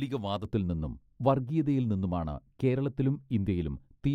മൗലികവാദത്തിൽ നിന്നും വർഗ്ഗീയതയിൽ നിന്നുമാണ് കേരളത്തിലും ഇന്ത്യയിലും